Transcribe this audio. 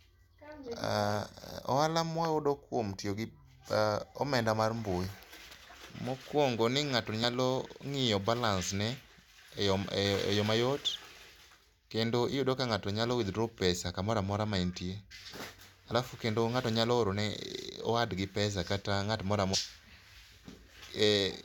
Ohala mawayudo kuom tiyo gi omenda mar mbui mokuongo ni ng'ato nyalo ng'iyo balance ne e yoo mayot kendo iyudo ni ng'ato nyalo withdraw pesa kamoro amora ma entie alafu kendo ng'ato nyalo oro ne wadgi pesa[c] kata ng'at moro amora ee,